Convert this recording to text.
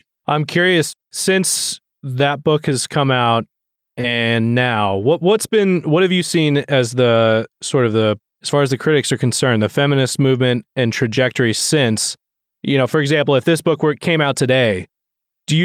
I'm curious since that book has come out and now what what's been what have you seen as the sort of the as far as the critics are concerned the feminist movement and trajectory since you know for example if this book were came out today do you